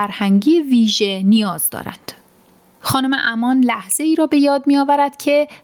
فرهنگی ویژه نیاز دارند. خانم امان لحظه ای را به یاد می آورد که